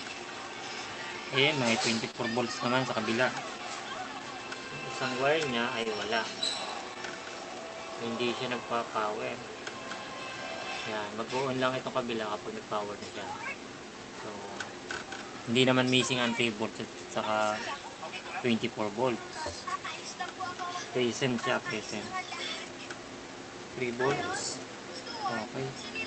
Ayan, eh, may 24 volts naman sa kabila. Isang wire niya ay wala. So, hindi siya nagpa-power. Ayan, mag-on lang itong kabila kapag nag-power na siya. So, hindi naman missing ang 3 volts at saka 24 volts. Present siya, present. 3 volts. Okay.